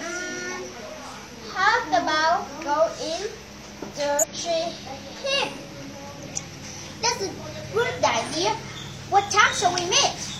Mm, how about go in to treat him? That's a good idea. What time shall we meet?